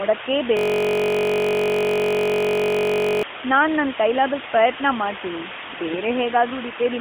ನೋಡಕ್ಕೇ ನಾನ್‌ ನನ್‌ ಕೈಲಾದಷ್ಟ್‌ ಪ್ರಯತ್ನ ಮಾಡ್ತೀನಿ. ಬೇರೆ ಹೇಗಾದ್ರೂ ರಿಪೇರಿ